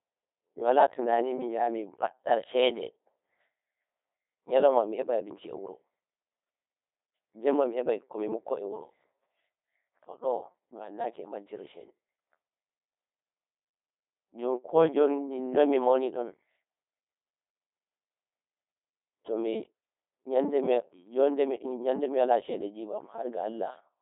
wala tinani mi yaha mi fadda shedenyaloima mi hebai abinci e wuro njemma mi hebai komi mukko e wurotoh ndo'o mi wannaki e majjirre shedenjon ko njon ninnon ninnon mi mauni ndon"to mi nyande mi njon nde" nyande mi wala shede e jiba am har ga Allahko